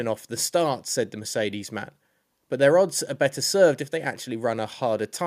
off the start, said the Mercedes man. But their odds are better served if they actually run a harder